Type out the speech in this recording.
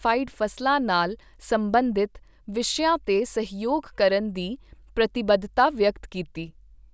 ਆਰਟੀਫਾਈਡ ਫ਼ਸਲਾਂ ਨਾਲ ਸਬੰਧਿਤ ਵਿਸ਼ਿਆਂ ਤੇ ਸਹਿਯੋਗ ਕਰਨ ਦੀ ਪ੍ਰਤੀਬੱਧਤਾ ਵਿਅਕਤ ਕੀਤੀ।